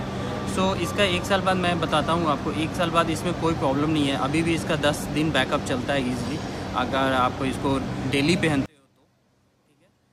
है so so, इसका एक साल बाद मैं बताता हूँ आपको एक साल बाद इसमें कोई प्रॉब्लम नहीं है अभी भी इसका दस दिन बैकअप चलता है ईजिली अगर आप इसको डेली पहनते हो तो ठीक है